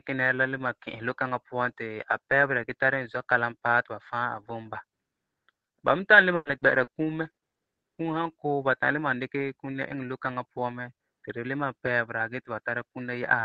dikɛ nɛra le ki'isɛ lo-kaŋa puan ti a pɛɛbera gee tari zɔ kalam paɛ ti ba faɛ a vom basɛ. Ba me tari e le gbɛ'ɛra kum mɛ. Kum san ku ba ta'am le malum dikɛ kum la iŋɛ lo-kaŋa puan ti di le malum pɛɛbera gee ti ba tara kum la yɛ'ɛsera